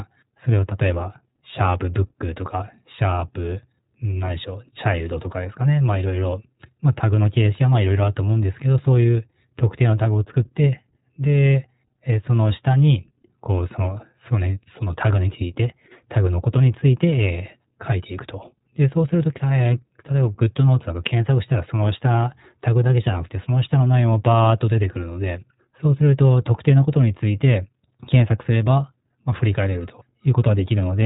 それを例えば、シャープブックとか、シャープ、何でしょう、チャイルドとかですかね。まあいろいろ、まあタグの形式はまあいろいろあると思うんですけど、そういう特定のタグを作って、で、えその下に、こう、その、その、ね、そのタグについて、タグのことについて、えー、書いていくと。で、そうすると、例えば GoodNotes だと検索したらその下、タグだけじゃなくてその下の内容もバーっと出てくるので、そうすると特定のことについて検索すれば、まあ、振り返れるということができるの